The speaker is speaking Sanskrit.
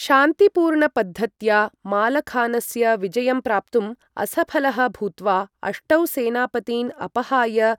शान्तिपूर्णपद्धत्या मालखानस्य विजयं प्राप्तुं असफलः भूत्वा, अष्टौ सेनापतीन् अपहाय,